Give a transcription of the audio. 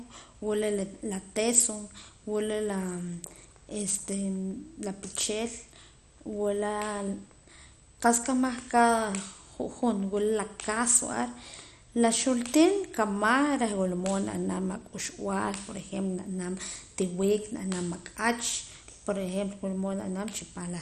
wula la teso wula la este la pichel wula la qa'sa kamaj ju' jun wula la cazo ar la xutiin kamaj reh wula mood na b'an ak'uxb'al por ejemplo na naam tiwik na naam ak'ach por ejemplo wula mood na naam chi paam la